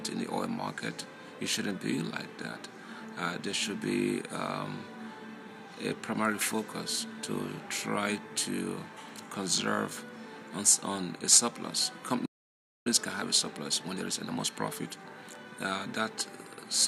in the oil market. It shouldn't be like that. Uh, there should be um, a primary focus to try to conserve on, on a surplus. Companies can have a surplus when there is enormous profit. Uh, that